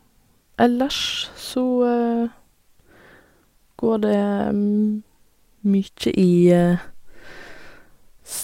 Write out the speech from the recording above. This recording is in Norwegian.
Ellers så går det m mye i